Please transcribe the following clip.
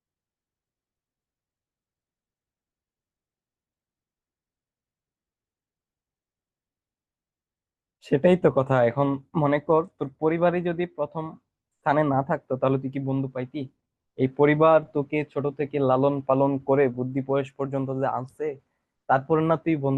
সেটাই তো কথা এখন মনে কর তোর পরিবারই যদি প্রথম স্থানে না থাকতো তাহলে তুই কি বন্ধু পাইতি এই পরিবার তোকে ছোট থেকে লালন পালন করে বুদ্ধি বয়স পর্যন্ত যে আনছে তারপর না তুই